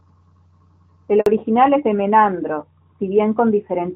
El original es de Menandro, si bien con diferente